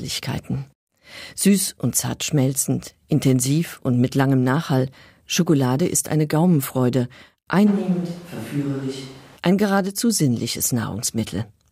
Begehrlichkeiten. Süß und zart schmelzend, intensiv und mit langem Nachhall, Schokolade ist eine Gaumenfreude, einnehmend, verführerisch, ein geradezu sinnliches Nahrungsmittel